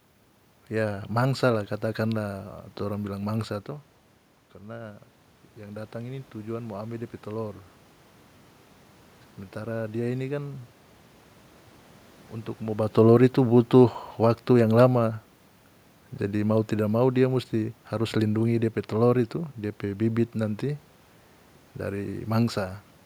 ya mangsa la katakanlah torang bilang mangsa to karna yang datang ini tujuan mo ambe depe tolor sementara dia ini kan untuk mo ba tolor itu butuh waktu yang lama jadi mau tidak mau dia musti harus lindungi dia pe tolor itu dia pe bibit nanti dari mangsa